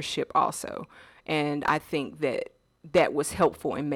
ownership also. And I think that that was helpful in